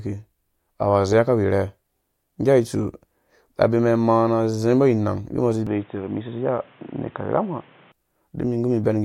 ake awu azea ake awu irhɛɛ, nggea itsu abimɛn amaa na zimbɔ inang age umbo azi ibee itser umum isei iya ini ikau irham ha ngge umum igumum ibɛn